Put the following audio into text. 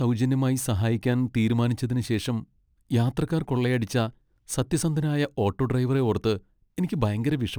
സൗജന്യമായി സഹായിക്കാൻ തീരുമാനിച്ചതിന് ശേഷം യാത്രക്കാർ കൊള്ളയടിച്ച സത്യസന്ധനായ ഓട്ടോ ഡ്രൈവറെ ഓർത്ത് എനിക്ക് ഭയങ്കര